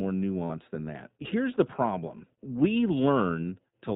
more nuanced than that. Here's the problem we learn to